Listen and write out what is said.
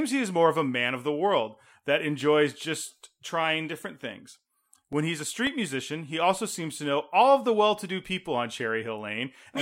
he is more of a man of the world that enjoys just trying different things. When he's a street musician, he also seems to know all of the well to do people on Cherry Hill Lane, and